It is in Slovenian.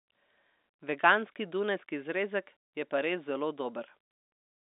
Veganski dunajski zrezek je pa res zelo dober.